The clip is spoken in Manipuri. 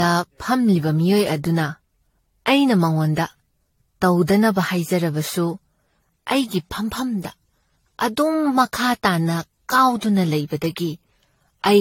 ꯐꯝꯂꯤꯕ ꯃꯤꯑꯣꯏ ꯑꯗꯨꯅ ꯑꯩꯅ ꯃꯉꯣꯟꯗ ꯇꯧꯗꯅꯕ ꯍꯥꯏꯖꯔꯕꯁꯨ ꯑꯩꯒꯤ ꯐꯝꯐꯝꯗ ꯑꯗꯨꯝ ꯃꯈꯥ ꯇꯥꯅ ꯀꯥꯎꯗꯨꯅ ꯂꯩꯕꯗꯒꯤ ꯑꯩ